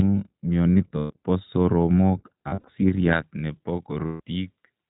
mionitok poo soromok ak siryat neboo korotik?